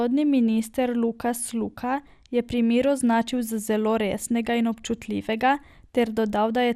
minister Lukas Luka je primer označil za zelo resnega in občutljivega ter dodal, da je